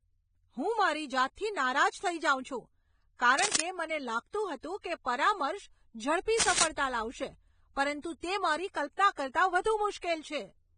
હું મારી જાતથી નારાજ થઈ જાઉં છું કારણ કે મને લાગતું હતું કે પરામર્શ ઝડપી સફળતા લાવશે, પરંતુ તે મારી કલ્પના કરતાં વધુ મુશ્કેલ છે.